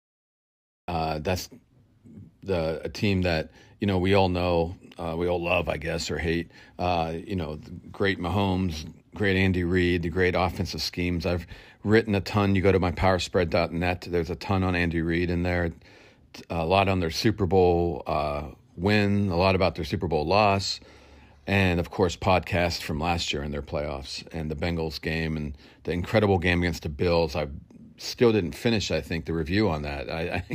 uh, that's the a team that you know we all know, uh, we all love, I guess, or hate. Uh, you know, great Mahomes, great Andy Reid, the great offensive schemes. I've written a ton. You go to my powerspread.net. There's a ton on Andy Reid in there. A lot on their Super Bowl uh, win. A lot about their Super Bowl loss and of course podcasts from last year in their playoffs and the Bengals game and the incredible game against the Bills. I still didn't finish, I think, the review on that. I, I, think